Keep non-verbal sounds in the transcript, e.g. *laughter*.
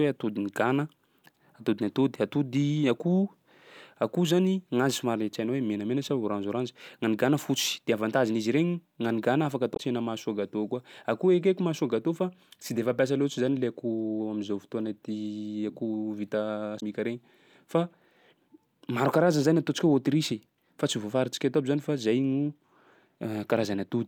hoe: atodin'ny gana, atodin'ny atody; atody akoho, akoho zany gn'azy somary tsy hainao hoe menamena sa orange orange; gny an'ny gana fotsy. De avantagen'izy regny: gny an'ny gana afaka atao tsena mahasoa gâteau koa; akoho ekeko mahasoa gâteau fa tsy de fampiasa loatsy zany le akoho am'zao fotoana ty akoho vita simika regny fa maro karazany zany ataontsika hoe autriche fa tsy voafaritsika eto aby zany fa zay no *hesitation* karazany atody.